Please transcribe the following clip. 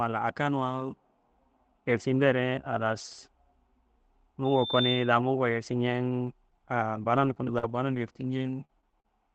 walla aka nuwaa yercidiere halas mungo ni daa mungo yerciñeŋg a banan koni daa banan yerciñeŋg